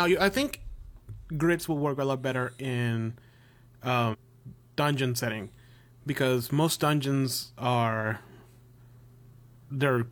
you, i think grids will work a lot better in um dungeon setting because most dungeons are they're